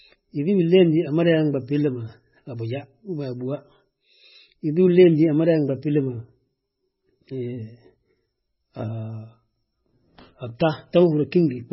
Gyíŧi binléenti, amada yaa nɓab billi ma, a boja uben a búwa. Yíŧi uléenti amada yaa nɓab billi ma. Hee, a bta, bta húri yaa gí ngi